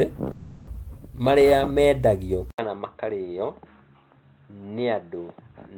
marĩa mendagio kana makarĩo, nĩ andũ, na